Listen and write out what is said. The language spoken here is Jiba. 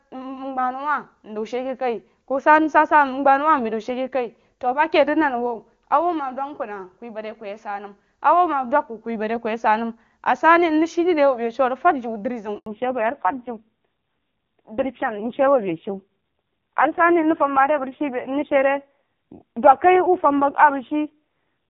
nou wah nzaw rig shíí ke kai ku sa məm sa sa sa righah nou wah nzan rig shíí ke kai to ba ke ríg nan a wuh a whu ma dəg mpər wuh ku ye barí a ku yak sa nəm a sa neí nrig shíí de re bo ɓeí shu a ríg fad jiu drizəun mshii bo yi beshu a rig kiu drípying nshii a bo bei shu a rig sa ne mrig fam ba bəg re bəg shịị re bəg rig shíí be shu